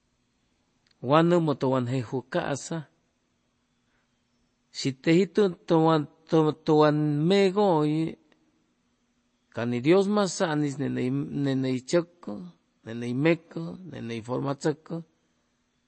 wa nʉmʉ tʉwan jejwʉ ca'sa shi teji tʉwan tʉwan megʉye ca ni dios masan'is ne ney tzʉcʉ ne ney mecʉ, ne ney formachʉcʉ